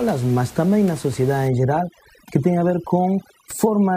mas também na sociedade em geral, que tem a ver com formas